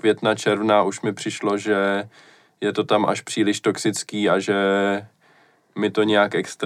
května, června už mi přišlo, že je to tam až příliš toxický a že mi to nějak extra